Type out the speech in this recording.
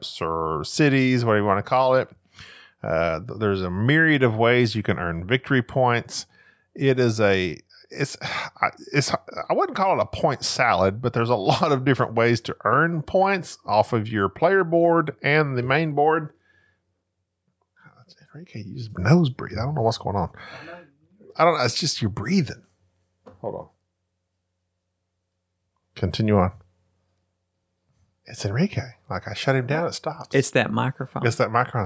or cities, whatever you want to call it. Uh, there's a myriad of ways you can earn victory points. It is a it's it's I wouldn't call it a point salad, but there's a lot of different ways to earn points off of your player board and the main board. Enrique, you just nose breathe. I don't know what's going on. I don't know. It's just you're breathing. Hold on. Continue on it's Enrique. Like I shut him down, it stops. It's that microphone. It's that microphone.